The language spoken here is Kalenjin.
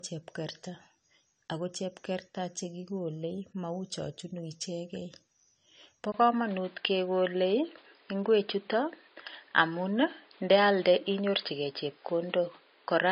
chepkerta, ko chepkerta chokikole ma chorutu ichekei. Po komonut kekolei ing'wechuto amun ndealde inyorchigei chepkondok, kora